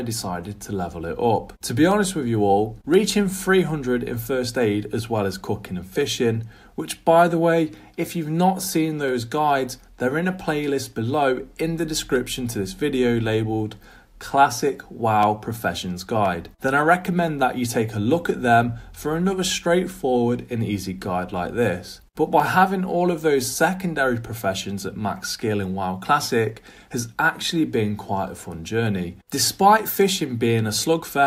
decided to level it up. To be honest with you all, reaching 300 in first aid as well as cooking and fishing, which by the way, if you've not seen those guides, they're in a playlist below in the description to this video labeled classic WoW professions guide, then I recommend that you take a look at them for another straightforward and easy guide like this. But by having all of those secondary professions at max skill in WoW Classic has actually been quite a fun journey. Despite fishing being a slugfest